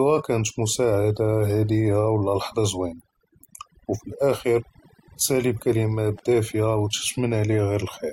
סוא כּתכון סעדה, הדיה ולא לחְד'ה זווינה, ופלאכּ'יר תסאליה بكلمات דאפיה ותתמנא עליה ע'יר אלח'יר.